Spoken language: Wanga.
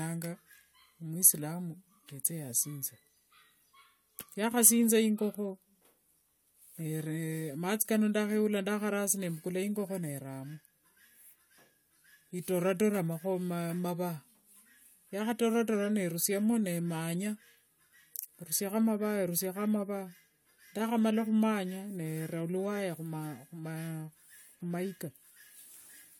nenanga mwisilamu yethe asinzire. yakhasinza ingokho nere mathi kano ndakhayula ndarasa, nembukula ingokho neramo, itoratora makho mava. Niyakhatoratora, nerusiamo nemanya, rusiakho mava, rusiakho mava. Ndakhamala khumanya, nera luwaya khuma khumaika.